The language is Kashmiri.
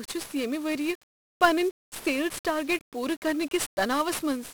چھس ییٚمہ ؤریہ پنٕنۍ سیلز ٹارگیٹ پورٕ کرنٕکس تناوس منز۔